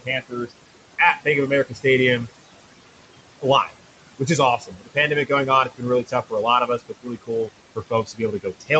Panthers at Bank of America Stadium live, which is awesome. With the pandemic going on, it's been really tough for a lot of us, but it's really cool for folks to be able to go tailgate